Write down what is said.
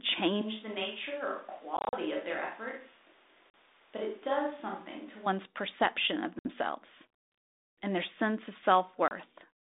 change the nature or quality of their efforts, but it does something to one's perception of themselves and their sense of self worth